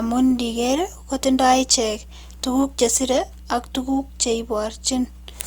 amun ndiker ii kotindoi ichek tukuk che sirei ak tukuk cheiborchin